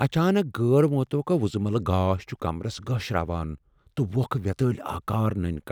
اچانک غیر مُتوقع وُزملہٕ گاش چھُ كمرس گٲشراوان تہ ووکھٕ ویتٲلۍ آكار ننۍ